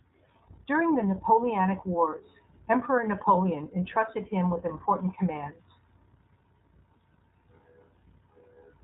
During the Napoleonic Wars, Emperor Napoleon entrusted him with important commands.